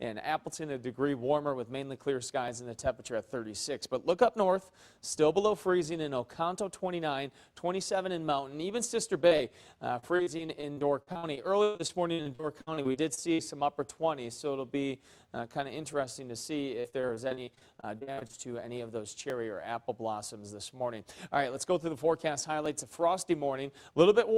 In Appleton, a degree warmer with mainly clear skies and the temperature at 36. But look up north, still below freezing in Oconto 29, 27 in Mountain, even Sister Bay uh, freezing in Door County. Earlier this morning in Door County, we did see some upper 20s, so it'll be uh, kind of interesting to see if there is any uh, damage to any of those cherry or apple blossoms this morning. All right, let's go through the forecast highlights. A frosty morning, a little bit